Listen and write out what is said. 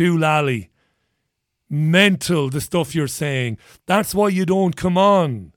doolally mental, the stuff you're saying. That's why you don't come on.